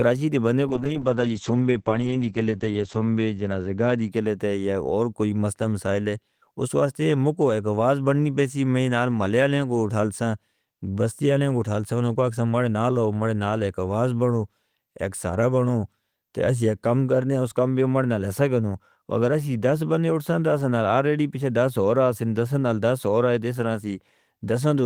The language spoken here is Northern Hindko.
کراچی دی بندے کو نہیں پتا جی سمبے پانی ہیں جی کلے تے یا سمبے جنازہ گاہ جی کلے تے یا اور کوئی مسلم مسائل ہیں۔ اس واسطے ممکن ایک آواز بڑھنی پیسی میں نال مالیاں کو اٹھال ساں بستیان کو اٹھال ساں۔ انہوں کو اکسمڑے نال ہو مڑے نال ایک آواز بڑھو، ایک سارا بڑھو تے اس یہ کام کرنے۔ اس کام بھی ہم مڑے نال ساتھ کرنوں مگر اس ہی دس بندے اٹھان دستاں نال آریڈی پچھے دس اور آسن دس نال دس اور آدے سنہ سی دس نو